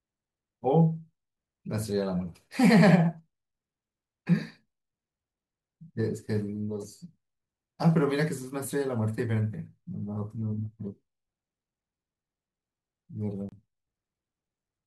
o La Estrella de la Muerte. Es que los... Ah, pero mira que eso es una Estrella de la Muerte diferente. No, no, no, no, verdad.